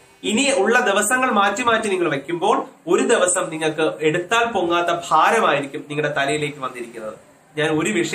ഇനി ഉള്ള ദിവസങ്ങൾ മാറ്റി മാറ്റി നിങ്ങൾ വെക്കുമ്പോൾ ഒരു ദിവസം നിങ്ങൾക്ക് എടുത്താൽ പൊങ്ങാത്ത ഭാരമായിരിക്കും നിങ്ങളുടെ തലയിലേക്ക് വന്നിരിക്കുന്നത് ഞാൻ ഒരു